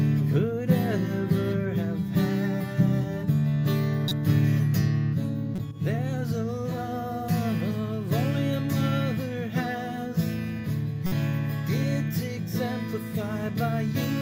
amplified by you.